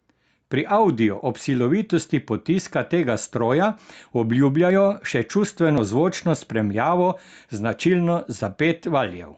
Pri Audiju ob silovitosti potiska tega stroja obljubljajo še čustveno zvočno spremljavo značilno za pet valjev.